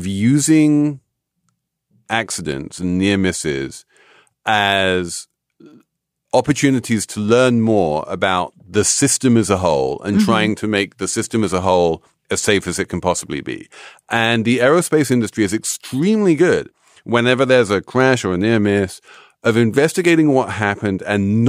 using accidents and near misses as opportunities to learn more about the system as a whole and mm-hmm. trying to make the system as a whole as safe as it can possibly be. And the aerospace industry is extremely good whenever there's a crash or a near miss of investigating what happened and